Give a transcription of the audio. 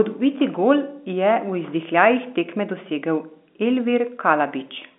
Zmagoviti gol je v izdihljajih tekme dosegel Elvir Kalabić.